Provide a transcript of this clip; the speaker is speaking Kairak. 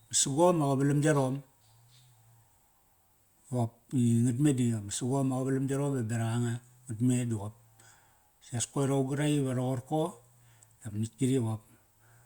Ma sagom ma qavalam yarom. Qopki ngat me di ama sagom ma qavalam yarom i va beraqa nga nga. Ngat me di qop, saqias koir aung qarak iva roqorko dap nitk kri qop,